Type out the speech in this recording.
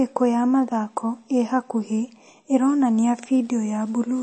ĩrĩkũ ya mathako ĩ hakuhĩ ĩronania bindiũ ya Buluce